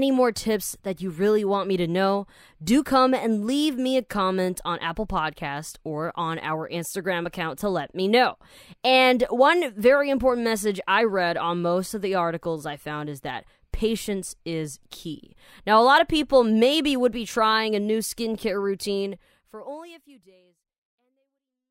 any more tips that you really want me to know, do come and leave me a comment on Apple Podcast or on our Instagram account to let me know. And one very important message I read on most of the articles I found is that patience is key. Now, a lot of people maybe would be trying a new skincare routine for only a few days and they would